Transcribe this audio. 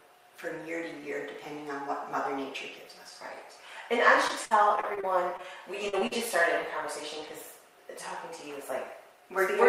from year to year depending on what Mother Nature gives us. Right. And I should tell everyone, we, you know, we just started a conversation because talking to you is like, we're, we're